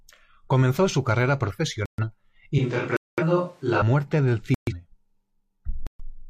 Comenzó su carrera profesional interpretando "La muerte del cisne".